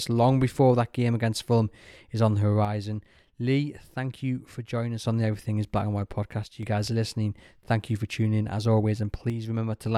long before that game against Fulham is on the horizon. Lee, thank you for joining us on the Everything is Black and White podcast. You guys are listening. Thank you for tuning in as always. And please remember to